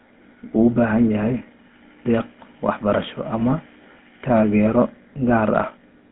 u baahan yahay deeq waxbarasho ama taageero gaar ah.